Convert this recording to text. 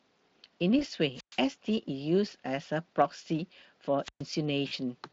in this way S T is used as a proxy for insinuation